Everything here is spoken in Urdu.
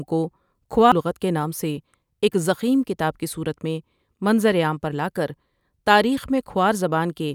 کو کھوار لغت کے نام سے ایک ضخیم کتاب کی صورت میں منظر عام پر لا کر تاریخ میں کھوار زبان کے